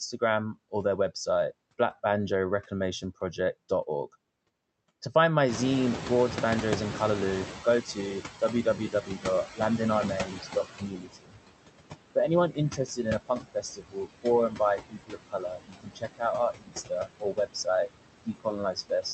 Instagram or their website, blackbanjoreclamationproject.org. To find my zine, Gourds, Banjos, and Kalaloo, go to www.landinournames.community. For anyone interested in a punk festival for and by people of colour, you can check out our Insta or website, decolonizefest.co.uk.